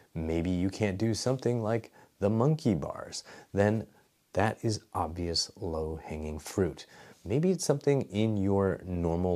maybe you can't do something like the monkey bars, then that is obvious low hanging fruit. Maybe it's something in your normal